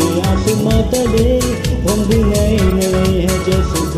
आसमां तले रंग नए नए हैं जैसे